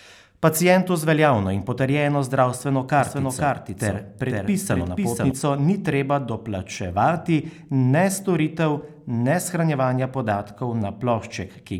Pacientu z veljavno in potrjeno zdravstveno kartico ter predpisano napotnico ni treba doplačevati ne storitev ne shranjevanja podatkov na plošček, ki